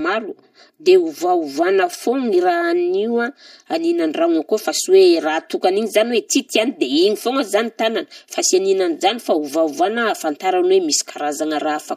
maro dia ovaovana foagna i raha haniny io a, aninan-dragno akao fa sy hoe raha tokana igny zany hoe ity tiany dia igny foagna zany tanana fa sy aninan'jany fa ovaovana ahafantarany hoe misy karazagna raha hafa